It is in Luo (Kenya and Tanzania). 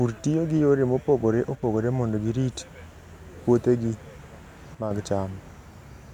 tiyo gi yore mopogore opogore mondo girit puothegi mag cham.